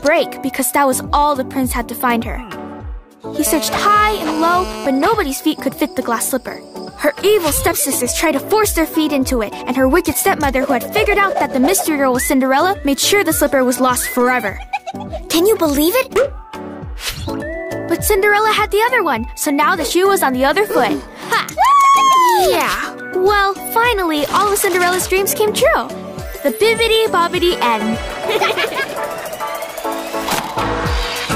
break, because that was all the prince had to find her. He searched high and low, but nobody's feet could fit the glass slipper. Her evil stepsisters tried to force their feet into it, and her wicked stepmother, who had figured out that the mystery girl was Cinderella, made sure the slipper was lost forever. Can you believe it? But Cinderella had the other one, so now the shoe was on the other foot. Ha! yeah. Well, finally, all of Cinderella's dreams came true. The bibbidi bobbidi end.